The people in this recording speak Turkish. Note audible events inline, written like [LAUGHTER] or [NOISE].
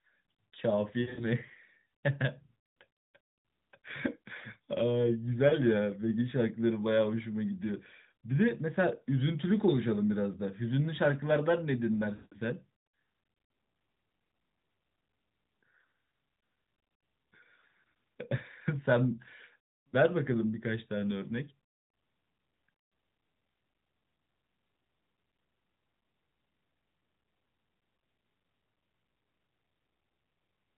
[LAUGHS] Kafiye mi? [LAUGHS] Ay, güzel ya. Vegin şarkıları bayağı hoşuma gidiyor. Bir de mesela üzüntülü konuşalım biraz da. Hüzünlü şarkılardan ne dinlersin sen? [LAUGHS] Sen ver bakalım birkaç tane örnek.